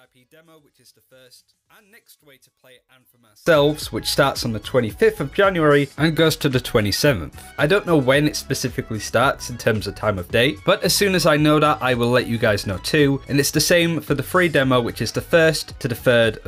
VIP demo, which is the first and next way to play Anthem ourselves, which starts on the 25th of January and goes to the 27th. I don't know when it specifically starts in terms of time of day, but as soon as I know that, I will let you guys know too, and it's the same for the free demo, which is the 1st to the 3rd